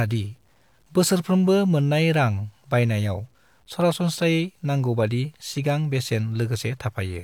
दि बोसोरफ्रोमबो मोननाय रां बायनायाव सरासनस्रायै नांगौबादि सिगां बेसेन लोगोसे थाफायो।